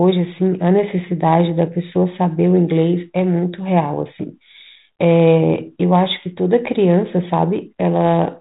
hoje assim, a necessidade da pessoa saber o inglês é muito real, assim. É, eu acho que toda criança, sabe, ela